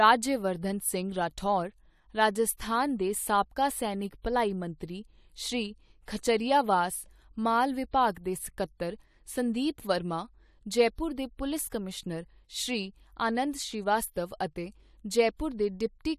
ਰਾਜਯਵਰਧਨ ਸਿੰਘ ਰਾਠੌਰ, ਰਾਜਸਥਾਨ ਦੇ ਸਾਬਕਾ ਸੈਨਿਕ ਭਲਾਈ ਮੰਤਰੀ ਸ਼੍ਰੀ ਖਚਾਰੀਆਵਾਸ, ਮਾਲ ਵਿਭਾਗ ਦੇ ਸਕੱਤਰ ਸੰਦੀਪ ਵਰਮਾ, ਜੈਪੁਰ ਦੇ ਪੁਲਿਸ ਕਮਿਸ਼ਨਰ ਸ਼੍ਰੀ ਆਨੰਦ ਸ਼੍ਰੀਵਾਸਤਵ ਅਤੇ ਜੈਪੁਰ ਦੇ ਡਿਪਟੀ